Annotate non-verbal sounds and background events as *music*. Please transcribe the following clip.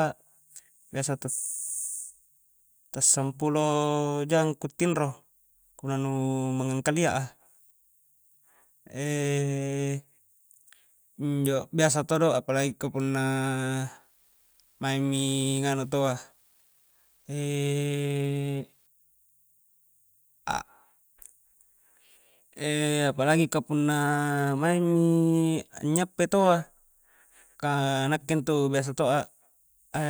biasa ta sampulo jang ku tinro punna nu mangngang kalia'a *hesitation* injo biasa todo apalagi ka punna maing mi nganu taua *hesitation* apalagi ka punna maing mi a'nyappe taua ka nakke intu biasa to a